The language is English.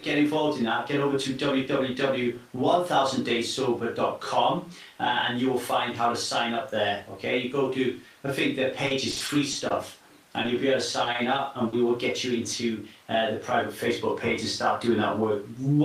get involved in that, get over to www.1000dayssober.com uh, and you will find how to sign up there. Okay. You go to, I think their page is free stuff and you'll be able to sign up and we will get you into uh, the private facebook page and start doing that work wonderful